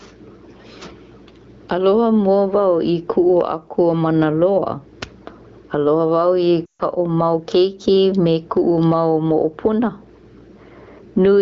Aloha mua wau i kuʻu Akua manaloa, aloha wau i kaʻu mau keiki me kuʻu mau moʻopuna, nui